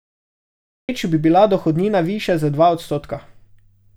povprečju bi bila dohodnina višja za dva odstotka.